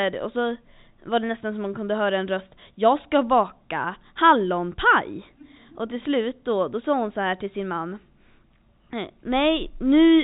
här, och så var det nästan som man kunde höra en röst. Jag ska baka hallonpaj. Och till slut då, då sa hon så här till sin man. Eh, nej, nu